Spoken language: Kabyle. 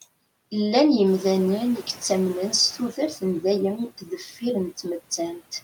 Llan yemdanen i yettamnen s tudert n dayem deffir n tmettant.